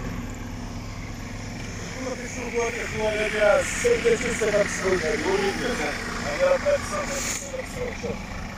كما كتشوفوا الاخوان هذه راه 36 9 هذه وريك الناس هذه راه 36 09 شوف